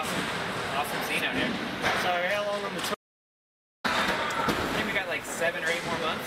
awesome awesome scene out here. So how long on the tour I think we got like seven or eight more months.